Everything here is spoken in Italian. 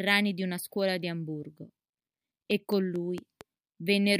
di una scuola di Amburgo e con lui vennero